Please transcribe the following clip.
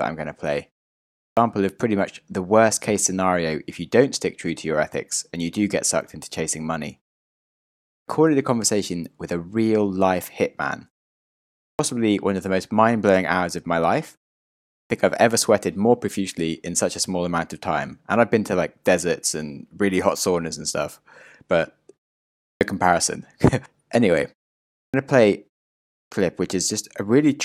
I'm going to play, which example of pretty much the worst case scenario if you don't stick true to your ethics and you do get sucked into chasing money. recorded a conversation with a real life hitman. possibly one of the most mind blowing hours of my life, think I've ever sweated more profusely in such a small amount of time. And I've been to like deserts and really hot saunas and stuff, but comparison. anyway, going to play clip, which is just a really